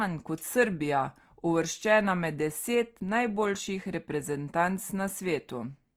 kot Srbija uvrščena med deset najboljših reprezentanc na svetu.